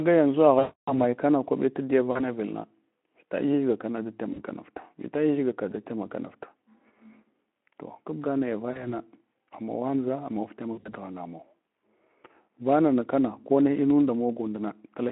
yanʒu agha mayi kana kwabe tadiya vanavidna, gagyagyigakana da tamakanafta. To kabga nauya vayana amawanʒa amaftamaka ghanga maw vanana kana kone inunda mog unda tkach